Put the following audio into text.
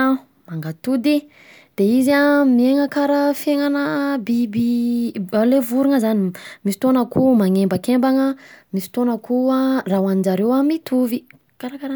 an mangatody, de izy miaina karaha fiainana biby, le vorona zany, misy fotoana akoho magnembakembana an misy fotoana akoho an raha hoaninjareo an mitovy, karakaran’ny